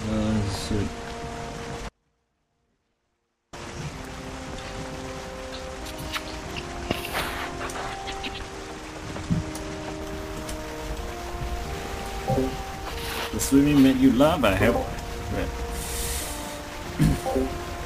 Uh, shit. The swimming made you laugh, I have.